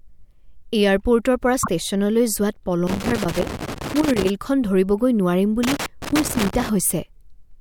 এয়াৰপৰ্টৰ পৰা ষ্টেচনলৈ যোৱাত পলম হোৱাৰ বাবে মোৰ ৰে'লখন ধৰিবগৈ নোৱাৰিম বুলি মোৰ চিন্তা হৈছে।